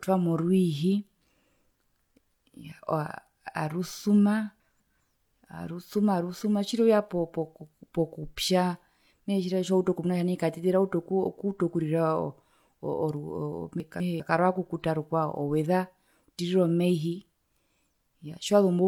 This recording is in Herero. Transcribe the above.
rwiihi arusuma arusuma arusuma tjirweya po po po pokupya mehee tjiwautu okumuna kutja nai katiti rwautu okuvanga okurira katiti mehee karwakukuta rukwao owoweza otirire omaihi tjiwazumbo